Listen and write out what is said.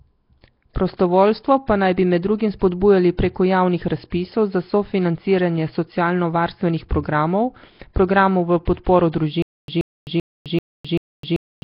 Prostovoljstvo pa naj bi med drugim spodbujali preko javnih razpisov za sofinanciranje socialnovarstvenih programov, programov v podporo družinam krepitve